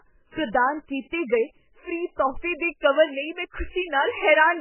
ਪ੍ਰਦਾਨ ਕੀਤੇ ਗਏ ਫ੍ਰੀ ਤੋਹਫ਼ੇ ਦੇ ਕਵਰ ਲਈ ਮੈਂ ਖੁਸ਼ੀ ਨਾਲ ਹੈਰਾਨ